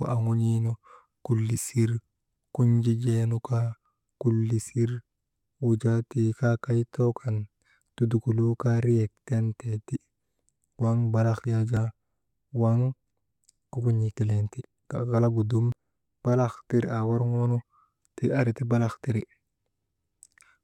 aŋun̰ii nu kullisir, kunjijee nu kaa kullisir, wujaa tii kaa kay too kan tudukuloo kaa riyek tenteeti, waŋ balak yak jaa waŋ kokon̰ii kelen ti, kakalagu dum balak tir aa worŋoonu tii ari ti balak tiri,